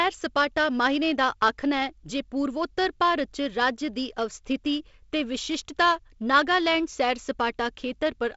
सपाटा माहिरें दा आखना ऐ जे पूर्वोत्तर भारत च राज्य दी अवस्थिति ते विशिश्टता नगालैंड सैर सपाटा खेतर पर